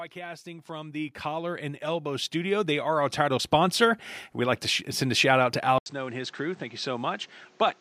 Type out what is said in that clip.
broadcasting from the Collar and Elbow Studio. They are our title sponsor. We'd like to sh- send a shout out to Al Snow and his crew. Thank you so much. But